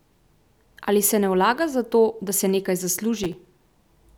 Ali se ne vlaga zato, da se nekaj zasluži?